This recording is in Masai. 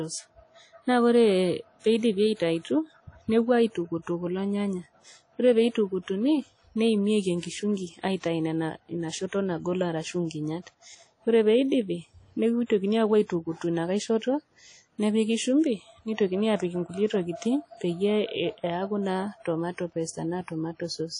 sauce naa oree peidipi aitayutu, nepuoi aitukutu kuo nayanya, oree pee eitukutuni neimieki enkishungi pee eitayuni ina shoto nagol arashuu inkinyat, ore pee eidipi netokini apuoo aitukutu ina kai shoto , nepiki shumbi neitokini aapik inkulie tokitin peiyie eyaku naaa tomato paste anaa tomato paste.